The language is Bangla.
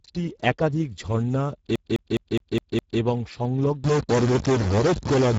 হ্রদটি একাধিক ঝর্ণা এবং সংলগ্ন পর্বতের বরফগলা জল থেকে